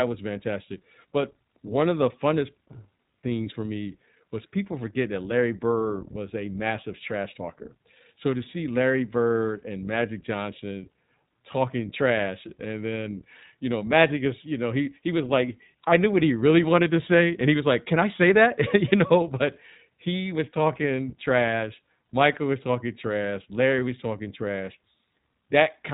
was fantastic. But one of the funnest things for me was people forget that Larry Bird was a massive trash talker. So to see Larry Bird and Magic Johnson talking trash, and then you know, Magic is you know he he was like I knew what he really wanted to say, and he was like, "Can I say that?" you know, but he was talking trash. Michael was talking trash. Larry was talking trash that kind